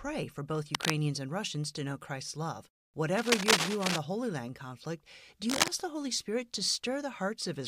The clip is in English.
pray for both Ukrainians and Russians to know Christ's love? Whatever your view on the Holy Land conflict, do you ask the Holy Spirit to stir the hearts of